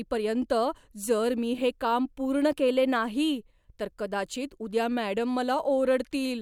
रात्रीपर्यंत जर मी हे काम पूर्ण केले नाही, तर कदाचित उद्या मॅडम मला ओरडतील.